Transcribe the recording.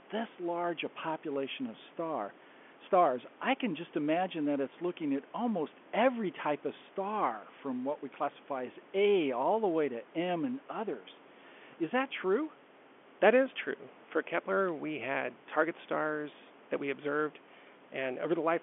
this large a population of star, stars, I can just imagine that it's looking at almost every type of star from what we classify as A all the way to M and others. Is that true? That is true. For Kepler, we had target stars that we observed, and over the lifetime